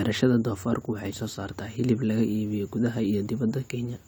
Beerashada doofaarku waxay soo saartaa hilib laga iibiyo gudaha iyo dibadda Kenya.